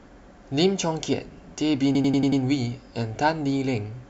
Lim Chong Keat Tay Bin Wee and Tan Lee Leng